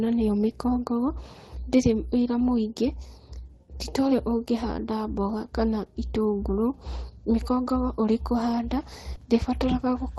na nĩyo mĩkongogo, ndĩrĩ wĩra mũingĩ, titorĩa ũngĩhanda mboga kana itũngũrũ. mĩkongoho ũrĩ kũhanda ndĩbataraga